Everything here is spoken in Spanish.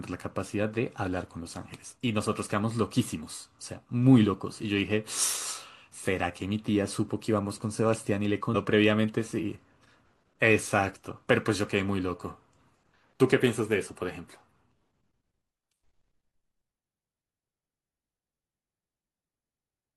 la capacidad de hablar con los ángeles. Y nosotros quedamos loquísimos, o sea, muy locos. Y yo dije, ¿será que mi tía supo que íbamos con Sebastián y le contó? hablado previamente? Sí, exacto. Pero pues yo quedé muy loco. ¿Tú qué piensas de eso, por ejemplo?